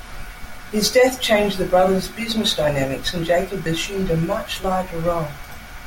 His death changed the brother's business dynamics and Jacob assumed a much larger role.